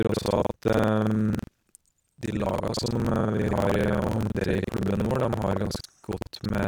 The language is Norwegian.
også at de laga som vi har og håndterer i klubben vår, dem har ganske godt med